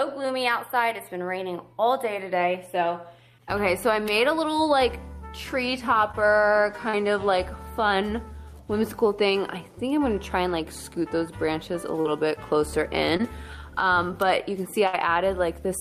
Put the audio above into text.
gloomy outside. It's been raining all day today, so. Okay, so I made a little like tree topper, kind of like fun whimsical thing. I think I'm gonna try and like scoot those branches a little bit closer in. Um, but you can see I added like the